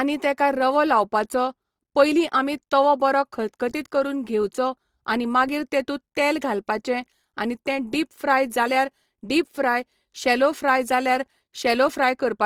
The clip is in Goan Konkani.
आनी तेका रवो लावपाचो पयलीं आमी तोवो बरो खतखतीत करून घेवचो आनी मागीर तेतूंत तेल घालपाचें आनी तें डीप फ्राय जाल्यार डीप फ्राय शॅलो फ्राय जाल्यार शॅलो फ्राय